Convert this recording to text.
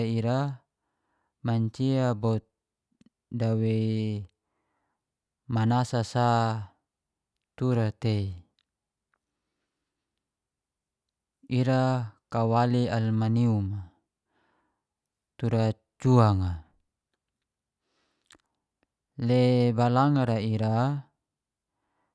ira mancia bot dawei mana sasa tura tei ira kawali almanium a tura cuang a. Le balangar ra ira,